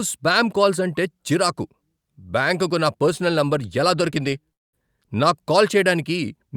Spam calls అంటే చిరాకు. బ్యాంకుకు నా పర్సనల్ నంబర్ ఎలా దొరికింది, నాకు కాల్ చేయడానికి